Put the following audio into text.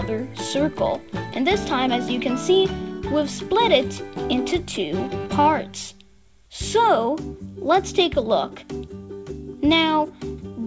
another circle, and this time, as you can see, we've split it into two parts. So, let's take a look. Now,